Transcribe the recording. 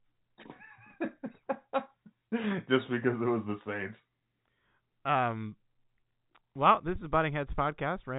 Just because it was the Saints. Um, well, this is Butting Heads Podcast, Ramstock